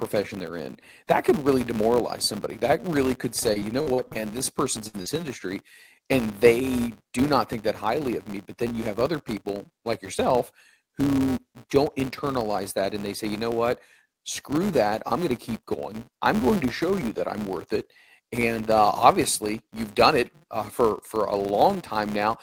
profession they're in that could really demoralize somebody that really could say you know what man this person's in this industry and they do not think that highly of me but then you have other people like yourself who don't internalize that and they say you know what screw that i'm going to keep going i'm going to show you that i'm worth it and uh, obviously you've done it uh, for for a long time now